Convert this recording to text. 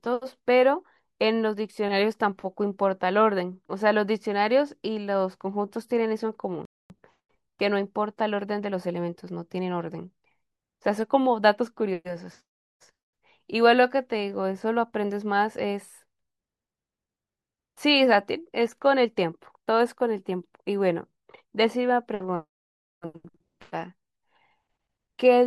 pero en los diccionarios tampoco importa el orden. O sea, los diccionarios y los conjuntos tienen eso en común, que no importa el orden de los elementos, no tienen orden. O sea, son como datos curiosos. Igual lo que te digo, eso lo aprendes más es... Sí, Sati, es con el tiempo, todo es con el tiempo. Y bueno, decime la pregunta, ¿qué,